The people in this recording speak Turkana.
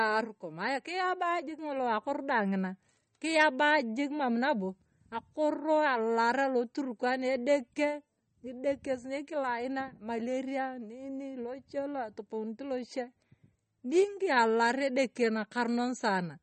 aa arukum aya kiyabajik akoro da ng'ina kiyabajik mam nabo. akoro alalaar aloturkan. edeke ng'idekesinei kila aina. maleria nini lodile loetubonit luchie ating'i alalaar edeke nakaron saana.